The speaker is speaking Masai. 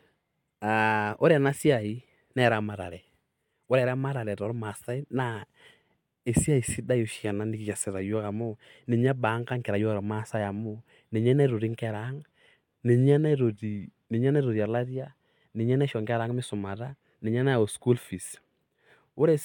Aaah ore ena siai naa eramatere. Ore eramatare toormaasai naa esiai sidai oshi ena kiasita iyook amuu ninye b ank ang, amuu ninye naitotito nkera ang . Ninye naitoti elatia, ninye naisho nkera ang meisumata, ninye nayau school fees. Ore